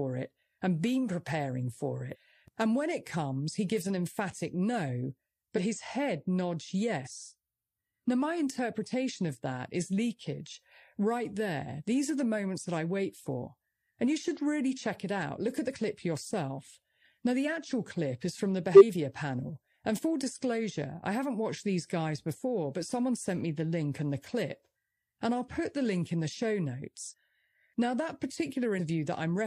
it and been preparing for it. And when it comes, he gives an emphatic no, his head nods yes. Now, my interpretation of that is leakage right there. These are the moments that I wait for. And you should really check it out. Look at clip yourself. Now, the actual clip is from the behavior panel. And full disclosure, I haven't watched these guys before, but someone sent me the link and the clip. And I'll put the link in the show notes. Now, that particular interview that I'm